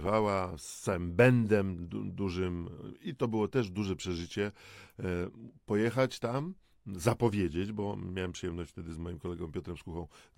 zaśpiewała z całym bendem du dużym i to było też duże przeżycie e, pojechać tam zapowiedzieć, bo miałem przyjemność wtedy z moim kolegą Piotrem Skuchą